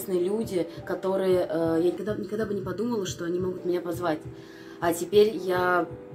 люди, которые э, я никогда, никогда бы не подумала, что они могут меня позвать. А теперь я